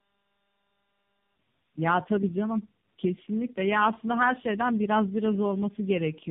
Ya tabii canım. Kesinlikle. Ya aslında her şeyden biraz biraz olması gerekiyor.